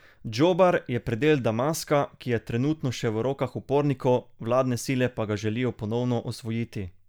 Džobar je predel Damaska, ki je trenutno še v rokah upornikov, vladne sile pa ga želijo ponovno osvojiti.